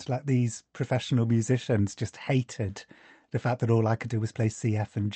Like these professional musicians just hated the fact that all I could do was play C, F, and